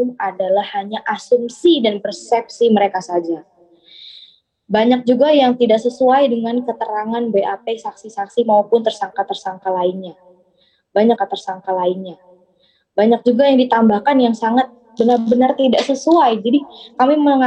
adalah hanya asumsi dan persepsi mereka saja. Banyak juga yang tidak sesuai dengan keterangan BAP saksi-saksi maupun tersangka-tersangka lainnya. Banyak juga yang ditambahkan yang sangat benar-benar tidak sesuai. Jadi kami